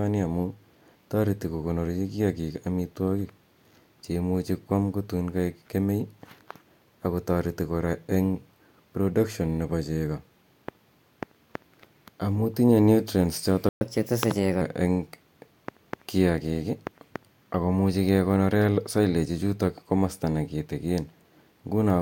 amun toreti kokonorchi kiagik amitwagik cheimuchi koam tun kokaek kemei. Ako toreti kora eng production nebo cheko amu tinyei nutrients chotok chetesei cheko eng kiagik akoimuchi kekonore sillage ichu komosta nekitigin, nguno